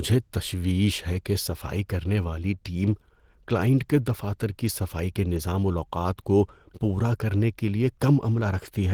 مجھے تشویش ہے کہ صفائی کرنے والی ٹیم کلائنٹ کے دفاتر کی صفائی کے نظام الاوقات کو پورا کرنے کے لیے کم عملہ رکھتی